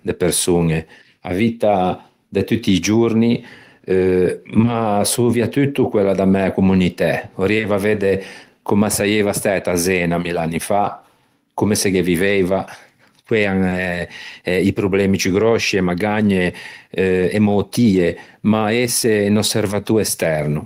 de persoñe, a vitta de tutti i giorni euh ma soviatutto quella da mæ communitæ, vorrieiva vedde comme a saieiva stæta Zena mill'anni fa, comme se ghe viveiva.